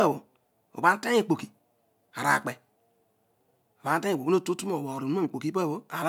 bho ibha ana uteny okpoki arakpe ibha ana uteny okpoki ponotu to tuonuna moboor onuna nikpoki opobho aar olo